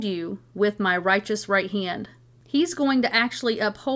you with my righteous right hand." He's going to actually uphold